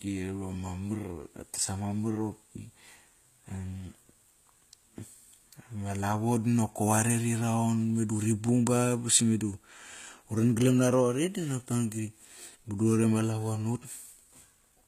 ama mar, quates ama mar qopki. Ama lavo da nakop are ri raun. Meda uri bung ba basi meda uran galam ra roqori dinak ron-gri, mudu roqori ama lavo nut